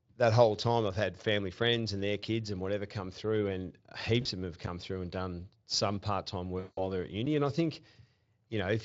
that whole time I've had family friends and their kids and whatever come through, and heaps of them have come through and done some part time work they're at uni. And I think, you know, if